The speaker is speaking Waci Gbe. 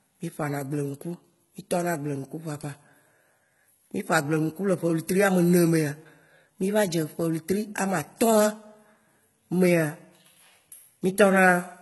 Mi Ĉna agblénuku. Mi tɔna agblénuku ĈĈ. Mi ċ agblénuku le wétri amenè méa, mi va dze ƒe wétri amatɔ̃a méa, mi tɔna